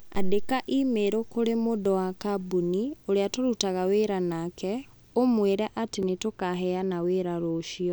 Andĩka i-mīrū kũrĩ mũndũ wa kambũni ũrĩa tũrutaga wĩra nake ũmũĩ re atĩ nĩ tũkaheana wĩra rũciũ